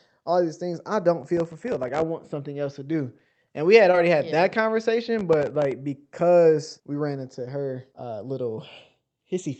all these things. I don't feel fulfilled. Like I want something else to do. And we had already had yeah. that conversation, but like because we ran into her uh, little hissy